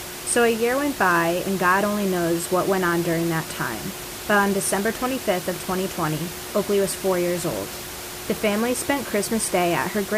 So a year went by, and God only knows what went on during that time. But on December 25th of 2020, Oakley was four years old. The family spent Christmas Day at her